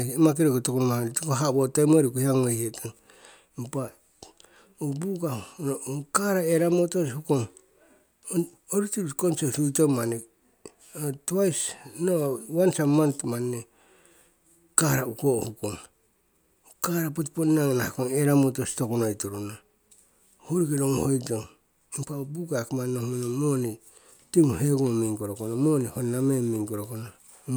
imakiroko toku namah ngoihetong haha'wotoimo riku hiya ngoihetong. Impa owo buka ong kara ela motors hukong, ong oru tiru consort huitong, twice or once a month manni kara uko' hukong. Kara poti ponna ki nahakong ela motors toku noi turono ho roki ronguhoitong, impa yaki owo buka manni yaki nohungono moni tinguhekongu mingkoro kono, moni honna meng mingkoro kono.